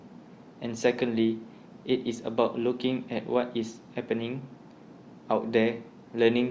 and secondly it is about looking at what is happening out there learning